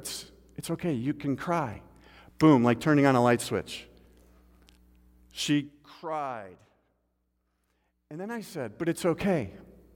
it's, it's okay. You can cry. Boom, like turning on a light switch. She cried. And then I said, But it's okay.